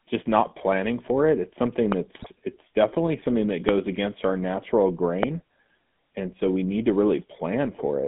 just not planning for it. It's something that's it's definitely something that goes against our natural grain. And so we need to really plan for